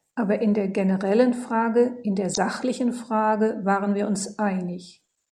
Aber in der generellen Frage, in der sachlichen Frage, waren wir uns einig.